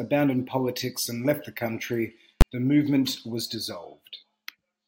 abandoned politics and left the country, the movement was dissolved.